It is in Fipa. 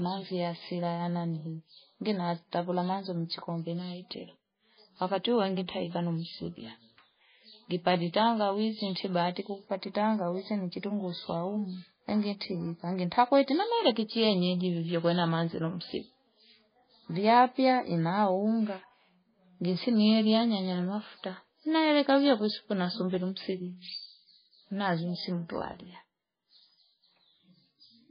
manzi asila yananihi ngila takola mazi mchikombe naitili wakati uo ngitaika nimsilia jipati tangawizi nchibati kukupati tangawizi ni chitunguu swaumu ingiti nikange takueti nameketeri kienyeji vivyo kuenda manzi no msiku viapa nialoounga jinsi nieli yanyanya na mafuta naelekavia kuhusu na sukulu msigo nazunsituali.